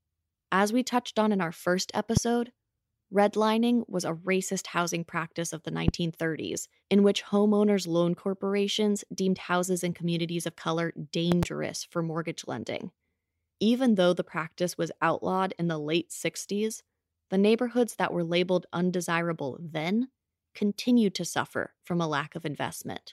As we touched on in our first episode, redlining was a racist housing practice of the 1930s in which homeowners' loan corporations deemed houses in communities of color dangerous for mortgage lending. Even though the practice was outlawed in the late 60s, the neighborhoods that were labeled undesirable then continue to suffer from a lack of investment.